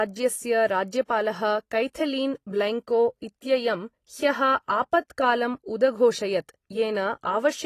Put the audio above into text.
राज्यस्य राज्यपालः कैथलीन् ब्लैङ्को इत्ययं ह्यः आपत्कालम् उदघोषयत्, येन आवश्यकं